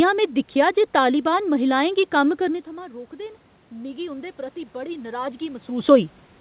में दिक्खेआ जे तालिबान महिलाएं गी कम्म करने थमां रोकदे न, मिगी उं'दे प्रति बड़ी नराजगी मसूस होई।